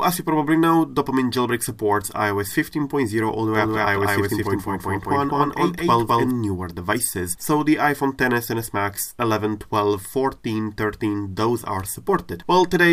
as you probably know, dopamine jailbreak supports iOS 15.0 all the way up to iOS 15.4.1 on A12 and newer devices. So the iPhone and 10s Max, 11, 12, 14, 13, those are supported? Well, today